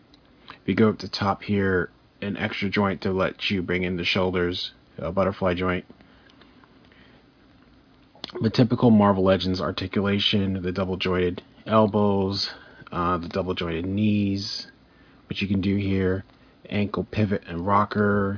if you go up to top here, an extra joint to let you bring in the shoulders, a butterfly joint. The typical Marvel Legends articulation, the double jointed elbows, uh, the double jointed knees, which you can do here, ankle pivot and rocker,